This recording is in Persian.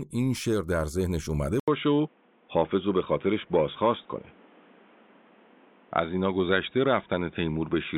این شعر در ذهنش اومده باشه و حافظ رو به خاطرش بازخواست کنه. از اینا گذشته رفتن تیمور به